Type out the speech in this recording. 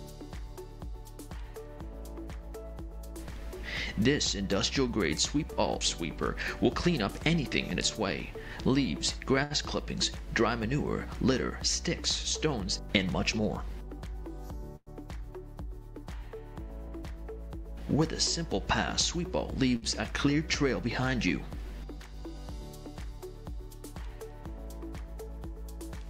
This industrial grade sweep all sweeper will clean up anything in its way leaves, grass clippings, dry manure, litter, sticks, stones, and much more. With a simple pass, sweepall leaves a clear trail behind you.